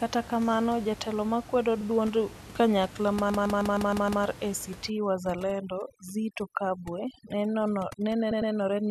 Kata kamano, jatelo ma kwedo duond duond duond kanyakla mar ACT Wazalendo, Zitto Kabwe, ne nenore